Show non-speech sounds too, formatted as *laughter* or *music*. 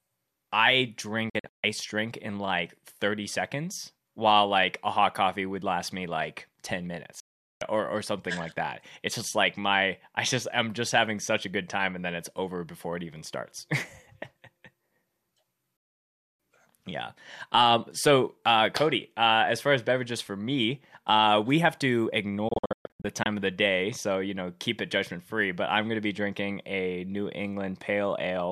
I drink an ice drink in like 30 seconds while like a hot coffee would last me like 10 minutes, know, or, or something like that. It's just like my I just I'm just having such a good time and then it's over before it even starts. *laughs* Yeah. Um, so, uh, Cody, uh, as far as beverages for me, uh, we have to ignore the time of the day. So, you know, keep it judgment free. But I'm going to be drinking a New England Pale Ale